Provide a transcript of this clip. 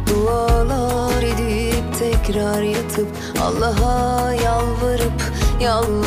Dualar edip tekrar yatıp Allah'a yalvarıp